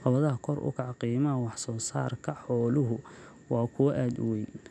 Caqabadaha kor u kaca qiimaha wax soo saarka xooluhu waa kuwo aad u weyn.